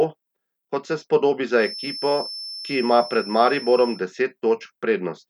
kot se spodobi za ekipo, ki ima pred Mariborom deset točk prednosti.